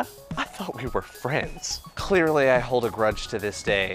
I thought we were friends. Clearly I hold a grudge to this day,